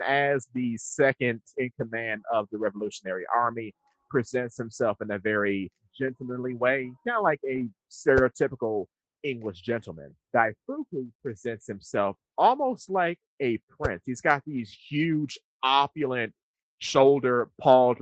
as the second in command of the Revolutionary Army, presents himself in a very gentlemanly way, kind of like a stereotypical English gentleman. Daifuku presents himself almost like a prince. He's got these huge, opulent shoulder pauldrons